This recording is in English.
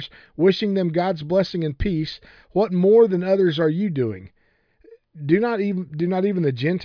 wishing them God's blessing and peace, what more than others are you doing? Do not even do not even the Gentiles